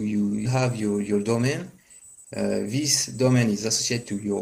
you, you have your, your domain, uh, this domain is associated to your